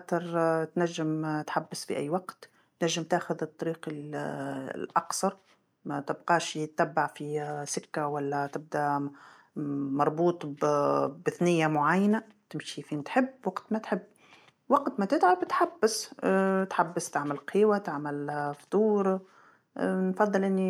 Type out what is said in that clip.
تنجم تحبس في أي وقت، تنجم تاخذ الطريق ال- الأقصر، ماتبقاش غي تبع في سكه ولا تبدا مربوط ب- بثنيه معينه، تمشي فين تحب وقت ما تحب، وقت ماتتعب تحبس، تحبس تعمل قهيوه تعمل فطور، نفضل أني